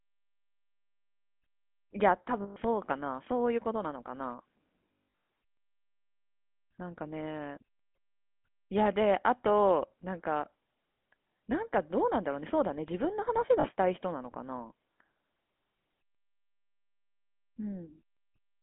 いや、多分そうかな、そういうことなのかな。なんかね、いや、で、あと、なんか、なんかどうなんだろうね。そうだね。自分の話がしたい人なのかな。うん。